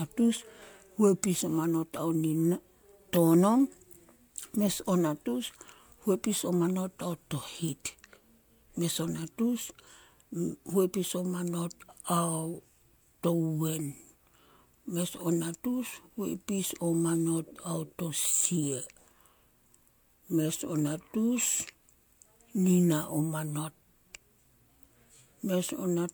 natus huepis o manot ao tonon, mes o natus huepis o manot ao tohit, mes o natus huepis o manot ao, mes o natus huepis o manot ao tosia,